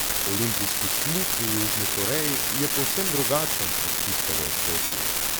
Olimpijski smuk v Južni Koreji je povsem drugačen od tistega v Sočiju.